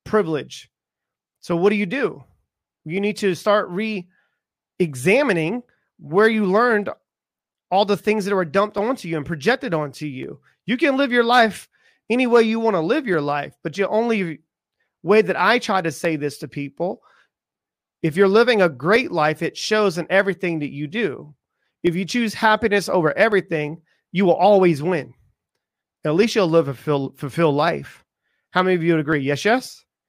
privilege. So what do you do? You need to start re-examining where you learned all the things that were dumped onto you and projected onto you. You can live your life any way you want to live your life, but the only way that I try to say this to people, if you're living a great life, it shows in everything that you do. If you choose happiness over everything, you will always win. At least you'll live a fulfilled fulfill life. How many of you would agree? Yes, yes.